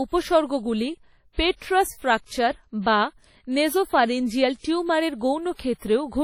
উপসর্গগুলি petrous fracture বা nasopharyngeal টিউমারের গৌণ ক্ষেত্রেও